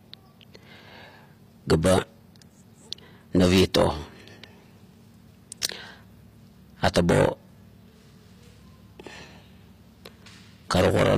ga ba nauriet o. Atabo karuk ara